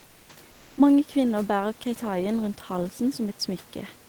Mange kvinner bærer keitai-en rundt halsen som et smykke.